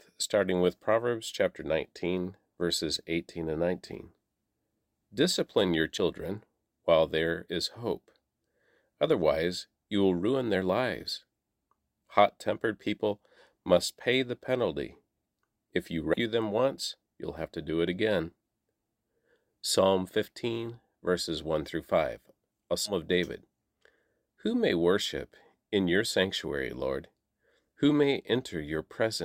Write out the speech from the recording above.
starting with Proverbs chapter 19, verses 18 and 19. Discipline your children while there is hope. Otherwise, you will ruin their lives. Hot tempered people must pay the penalty. If you rescue them once, you'll have to do it again. Psalm 15, verses 1 through 5, a psalm of David. Who may worship in your sanctuary, Lord? Who may enter your presence